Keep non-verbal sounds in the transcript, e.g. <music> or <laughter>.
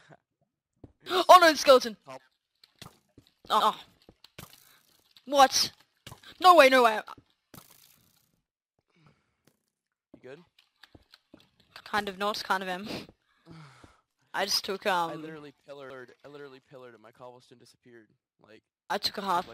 oh no, skeleton! Help. Oh. What? No way, no way! You good? Kind of not, kind of am. <sighs> I just took, um... I literally pillared, I literally pillared and my cobblestone disappeared. Like... I took a heart like